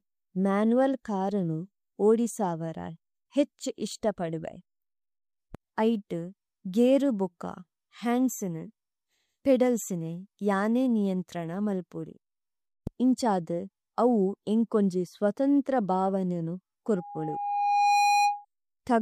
Manual കാരനേ ഓദിസാവര ഹേഛ് ഇശ്ത പദുവേ। ഐതു ഗീരു ബുക, ഹന്ദ്സനേ, പേദല്സനേ യാനേ നിയന്ത്രന മല്പുദു। ഇന്ഛാദു അവു ഏന്കോന്ജി സ്വതന്ത്ര ബാവനനേ കോര്പുദു।